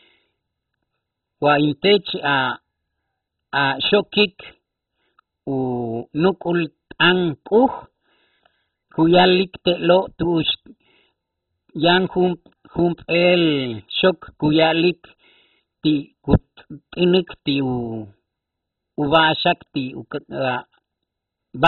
wa intech a' a' xokik unukult'an k'uj kuya'lik te'lo' tu'ux yan junp junp'eel xok kuya'lik ti kut t'änik ti u- ub'a'axak ti